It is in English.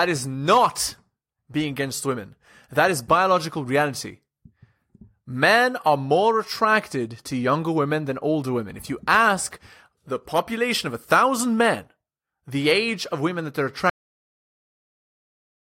is not being against women. That is biological reality. Men are more attracted to younger women than older women. If you ask the population of a thousand men the age of women that they're attracted all